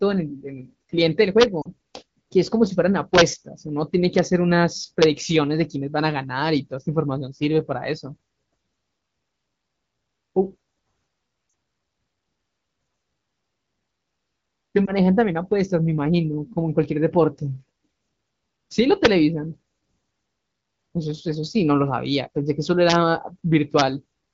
en el, en el cliente del juego. que es como si fueran apuestas. Uno tiene que hacer unas predicciones de quiénes van a ganar y toda esta información sirve para eso. Uh, te manejan también apuestas, me imagino, como en cualquier deporte. Sí, lo televisan. Eso, eso sí, no lo sabía. Pensé que solo era virtual.